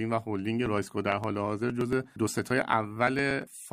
و هلدینگ رایسکو در حال حاضر جز دو ستای اول